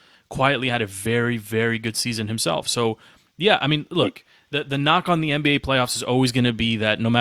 quietly had a very very good season himself. So yeah, I mean, look, the the knock on the NBA playoffs is always going to be that no